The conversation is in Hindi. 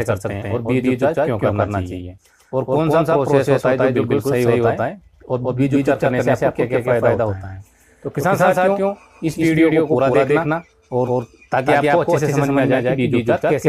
कर सकते हैं और बीज उपचार क्यों करना चाहिए और कौन सा प्रोसेस होता है जो बिल्कुल सही होता है और बीज उपचार करने से आपको क्या क्या फ़ायदा होता है तो किसान साथियों इस वीडियो को पूरा देखना और ताकि आपको अच्छे से समझ में आ जाए कि बीज उपचार